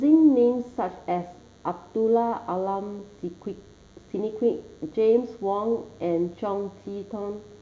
using names such as Abdul Aleem Siddique James Wong and Chong Tze Chien